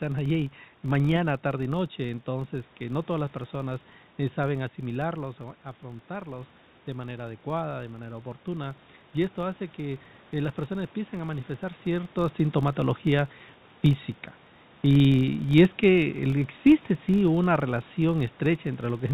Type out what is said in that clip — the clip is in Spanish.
están allí mañana, tarde y noche, entonces que no todas las personas eh, saben asimilarlos, afrontarlos de manera adecuada, de manera oportuna, y esto hace que eh, las personas empiecen a manifestar cierta sintomatología física. y, es que existe sí una relación estrecha entre lo que es